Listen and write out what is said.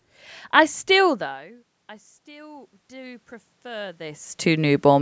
I still though, I still do prefer this to newborn